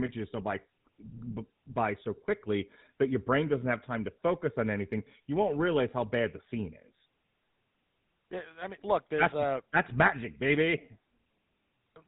images so by by so quickly that your brain doesn't have time to focus on anything. You won't realize how bad the scene is. Yeah, I mean, look, there's that's, a that's magic, baby